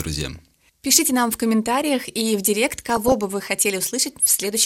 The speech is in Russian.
друзьям. Пишите нам в комментариях и в директ, кого бы вы хотели услышать в следующем